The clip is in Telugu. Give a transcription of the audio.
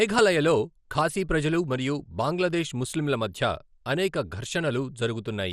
మేఘాలయలో ఖాసీ ప్రజలు మరియు బంగ్లాదేశ్ ముస్లింల మధ్య అనేక ఘర్షణలు జరుగుతున్నాయి.